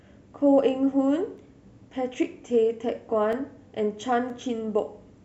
Koh Eng Hoon Patrick Tay Teck Guan and Chan Chin Bock